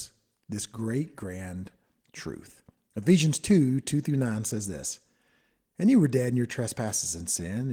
this great, grand truth. Ephesians 2 2 through 9 says this And you were dead in your trespasses and sin,